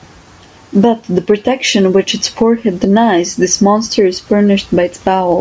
But the protection which its forehead denies this monster is furnished by its bowels.